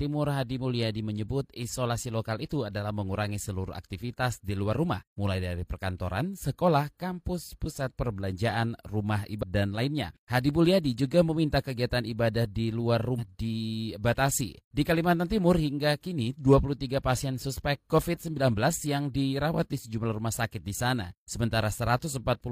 Timur Hadi Mulyadi menyebut isolasi lokal itu adalah mengurangi seluruh aktivitas di luar rumah, mulai dari perkantoran, sekolah, kampus, pusat perbelanjaan, rumah dan lainnya. Hadi Mulyadi juga meminta kegiatan ibadah di luar rumah dibatasi. Di Kalimantan Timur hingga kini 23 pasien suspek COVID-19 yang dirawat di sejumlah rumah sakit di sana. Sementara 140-an